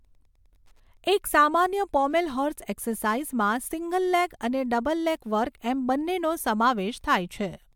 એક સામાન્ય pommel horse એક્સરસાઇઝમાં સિંગલ લેગ અને ડબલ લેગ વર્ક એમ બન્નેનો સમાવેશ થાય છે.